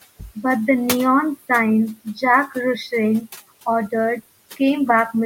But the neon sign Jack Rushin ordered came back